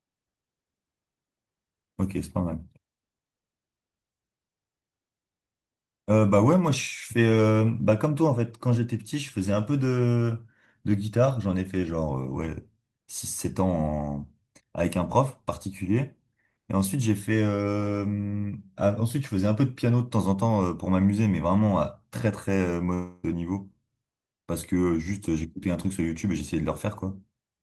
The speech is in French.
Ok, c'est pas mal. Euh, bah ouais, moi je fais euh, bah comme toi en fait, quand j'étais petit, je faisais un peu de, de guitare. J'en ai fait genre euh, ouais six sept ans en- avec un prof particulier. Et ensuite j'ai fait euh, ah, ensuite je faisais un peu de piano de temps en temps euh, pour m'amuser, mais vraiment à très très euh, modeste niveau. Parce que euh, juste, euh, j'écoutais un truc sur YouTube et j'essayais de le refaire quoi.